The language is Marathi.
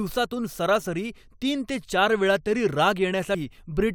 दिवसातून सरासरी तीन ते चार वेळा तरी राग येण्यासाठी ब्रिटन